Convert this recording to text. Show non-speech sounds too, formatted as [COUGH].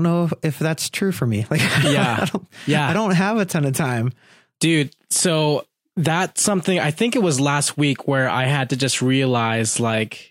know if that's true for me. [LAUGHS] Like, yeah, I don't, yeah, I don't have a ton of time, dude. So that's something I think it was last week where I had to just realize like